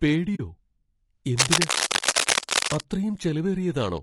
പേടിയോ? എന്തിന്? അത്രയും ചെലവേറിയതാണോ?